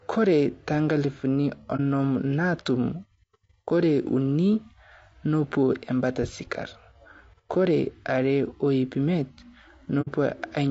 Ore too nkalifuni oonom naatum, kore uni nepuo embata e sikarr, ore are o iip imiet nepuo